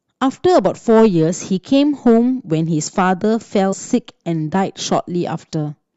after about four years he came home when his father fell sick and died shortly after